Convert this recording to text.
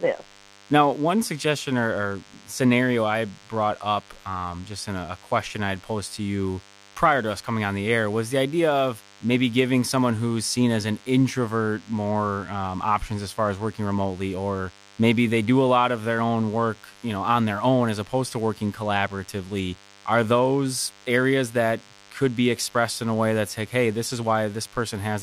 this now, one suggestion or, or scenario I brought up um, just in a, a question I had posed to you prior to us coming on the air was the idea of maybe giving someone who's seen as an introvert more um, options as far as working remotely or maybe they do a lot of their own work you know on their own as opposed to working collaboratively are those areas that could be expressed in a way that's like hey this is why this person has